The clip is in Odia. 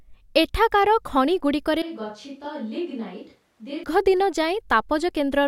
ଏଠାକାର ଖଣିଗୁଡ଼ିକରେ ଗଚ୍ଛିତ ଲିଗ୍‌ନାଇଟ୍‌ ଦୀର୍ଘଦିନ ଯାଏଁ ତାପଜକେନ୍ଦ୍ରର